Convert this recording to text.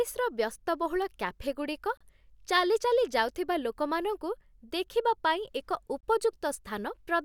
ପ୍ୟାରିସ୍‌ର ବ୍ୟସ୍ତବହୁଳ କାଫେଗୁଡ଼ିକ ଚାଲିଚାଲି ଯାଉଥିବା ଲୋକମାନଙ୍କୁ ଦେଖିବା ପାଇଁ ଏକ ଉପଯୁକ୍ତ ସ୍ଥାନ